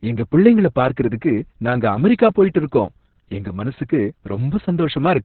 எங்க பிள்ளைங்கள பார்க்கிறதுக்கு நாங்க அமெரிக்கா போயிட்டு இருக்கோம், எங்க மனசுக்கு ரொம்ப சந்தோஷமா